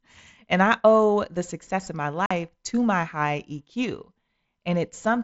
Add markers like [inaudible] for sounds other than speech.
[laughs] and I owe the success of my life to my high EQ. And it's